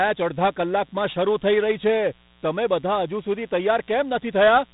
Match અડધા કલાકમાં શરૂ થઈ રહી છે. તમે બધા હજુ સુધી તૈયાર કેમ નથી થયા?